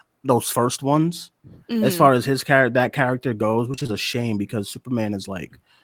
those first ones. Mm-hmm. As far as his character that character goes, which is a shame because Superman is like